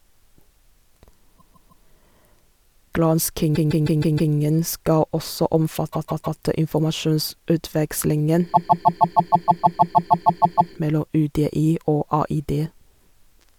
Granskingen skal også omfatte informasjonsutvekslingen mellom UDI og AID.